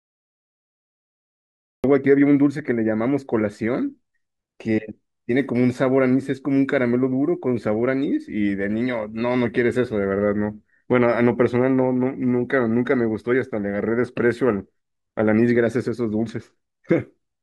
luego aquí había un dulce que le llamamos colación que tiene como un sabor a anís, es como un caramelo duro con sabor a anís y de niño, no, no quieres eso, de verdad, no. Bueno, a lo personal no, no, nunca, nunca me gustó y hasta le agarré desprecio al, al anís gracias a esos dulces.